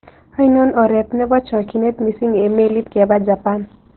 Ainon ooreet ne po chokyinet miising' eng' meliit kepaa japan